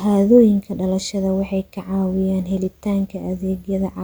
Shahaadooyinka dhalashada waxay ka caawiyaan helitaanka adeegyada